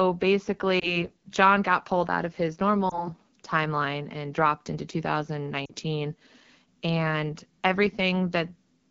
basically, John got pulled out of his normal timeline and dropped into 2019. And everything that